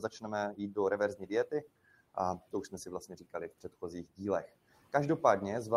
začneme jít do reverzní diety a to už jsme si vlastně říkali v předchozích dílech. Každopádně